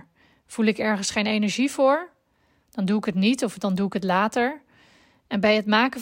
Voel ik ergens geen energie voor? Dan doe ik het niet of dan doe ik het later. En bij het maken